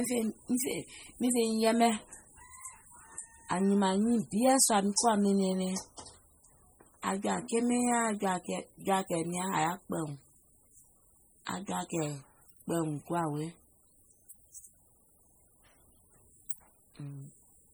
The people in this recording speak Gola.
miŋ fè nyiŋ yɛmɛ̀. Àŋ nyìmàŋ nyiŋ biɛ̀ sùà miŋ kuwà ɓɛìŋ nɛɛnɛŋ. Aŋ keemeim nyàŋ, aŋ jɔ̀à jààkɛ̀ɛ̀im nyȧŋ yaȧ kpɛ̀ɛ̀ùŋ.